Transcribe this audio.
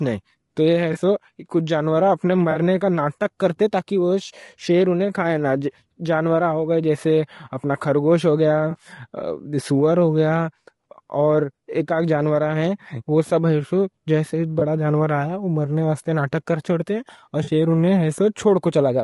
تو ایسے، کچھ جانور اپنے مرنے کا ناٹک کرتے، اور ایک ہی جانوراں ہیں وہ سب، جیسے بڑا جانور آیا، وہ مرنے واسطے ناٹک کر چھوڑتے، اور شیر انہیں ایسے چھوڑ کو چلا